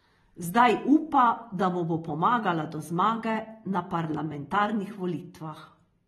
Zdaj upa, da mu bo pomagala do zmage na parlamentarnih volitvah.